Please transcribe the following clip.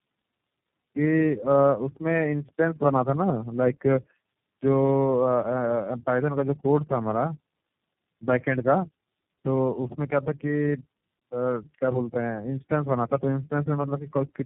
कि अ, उसमें इंस्टेंस बना था ना लाइक जो पाइथन का जो कोड था हमारा बैकएंड का तो उसमें क्या था कि अ, क्या बोलते हैं इंस्टेंस बना था तो इंस्टेंस में मतलब कि कौ-